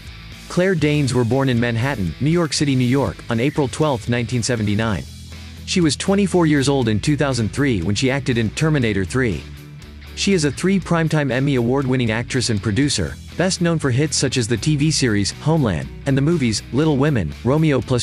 Claire Danes were born in Manhattan, New York City, New York, on April 12, 1979. She was 24 years old in 2003 when she acted in Terminator 3. She is a three Primetime Emmy Award-winning actress and producer, best known for hits such as the TV series, Homeland, and the movies, Little Women, Romeo plus